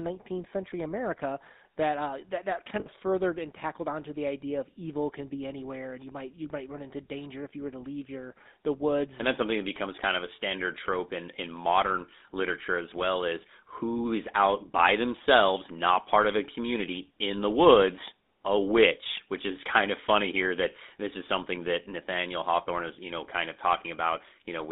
19th century America. That uh, that that kind furthered and tackled onto the idea of evil can be anywhere, and you might you might run into danger if you were to leave your the woods. And that's something that becomes kind of a standard trope in in modern literature as well is who is out by themselves, not part of a community in the woods a witch, which is kind of funny here that this is something that Nathaniel Hawthorne is, you know, kind of talking about, you know,